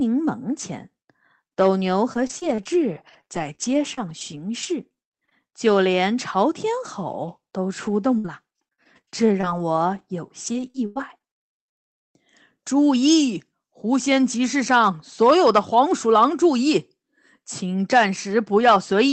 明门前，斗牛和谢志在街上巡视，就连朝天吼都出动了，这让我有些意外。注意，狐仙集市上所有的黄鼠狼，注意，请暂时不要随